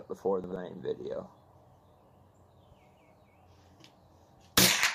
before the main video.